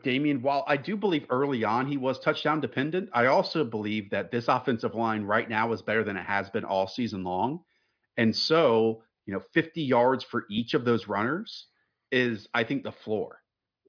Damien, while I do believe early on he was touchdown dependent, I also believe that this offensive line right now is better than it has been all season long. And so, you know, 50 yards for each of those runners is, I think, the floor,